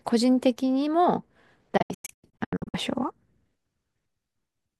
個人的にも大好き、あの場所は。